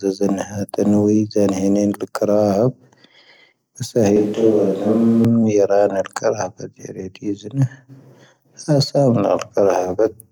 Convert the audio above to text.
ⵀⴻⴷⵉ ⴳⵎⵉⴰⵔⵉⵏ ⵜⵉⵢⵔⴻ ⵉⵜⴰ ⵜⵉⵢⴰⵡⵉⵏ ⵀⴰⵙⵜⴰ ⵜⴰⴱⵍⴰ, ⵉⵜⴰ ⵀⴰⵙⵜⴰ ⵜⵉⴳⵔⵉⵣⴰⵜ